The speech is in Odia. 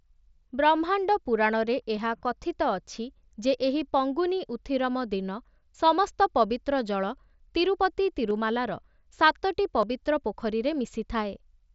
ବ୍ରହ୍ମାଣ୍ଡ ପୁରାଣରେ ଏହା କଥିତ ଅଛି, ଯେ ଏହି ପଙ୍ଗୁନି ଉଥିରମ ଦିନ ସମସ୍ତ ପବିତ୍ର ଜଳ ତିରୁପତି ତିରୁମାଲାର ସାତଟି ପବିତ୍ର ପୋଖରୀରେ ମିଶିଥାଏ ।